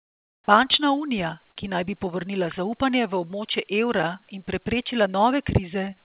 Bančna unija, ki naj bi povrnila zaupanje v območje evra in preprečila nove krize,